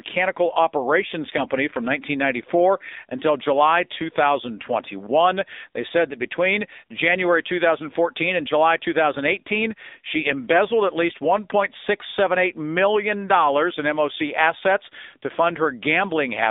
Mechanical Operations Company from 1994 until July 2021. They said that between January 2014 and July 2018, she embezzled at least $1.678 million in MOC assets to fund her gambling